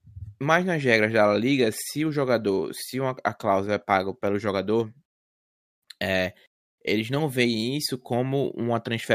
Mas nas regras da Liga, se o jogador, se uma, a cláusula é paga pelo jogador, é, eles não veem isso como uma